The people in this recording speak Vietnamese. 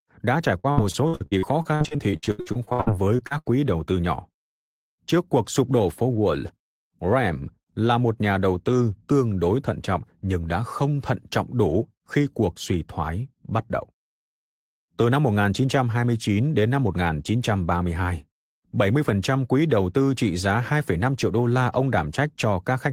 đã trải qua một số thời kỳ khó khăn trên thị trường chứng khoán với các quỹ đầu tư nhỏ. Trước cuộc sụp đổ phố Wall, Graham là một nhà đầu tư tương đối thận trọng nhưng đã không thận trọng đủ khi cuộc suy thoái bắt đầu. Từ năm 1929 đến năm 1932, 70% quỹ đầu tư trị giá 2,5 triệu đô la ông đảm trách cho các khách